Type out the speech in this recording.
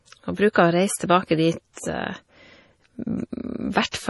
Og bruker å reise tilbake dit hvert